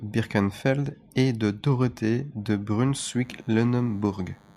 Birkenfeld et de Dorothée de Brunswick-Lunebourg.